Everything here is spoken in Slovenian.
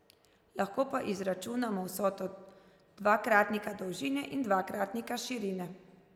Lahko pa izračunamo vsoto dvakratnika dolžine in dvakratnika širine.